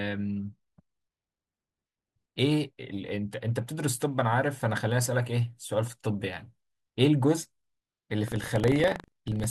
آم، إيه ال... أنت أنت بتدرس طب أنا عارف فأنا خليني أسألك إيه سؤال في الطب يعني إيه الجزء اللي في الخلية